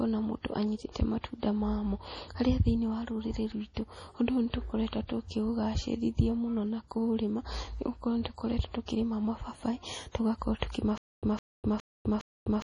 ngona mũndũ anyitĩte matunda mamo, harĩa thĩinĩ wa rũrĩrĩ rwitũ, ũndũ ũyũ nĩ tũkoretwo tũkĩũgacĩrithia mũno na kũũrĩma, nĩgũkorwo nĩ tũkoretwo tũkĩrĩma mababaĩ, tũgakorwo tũkĩmabacĩrĩra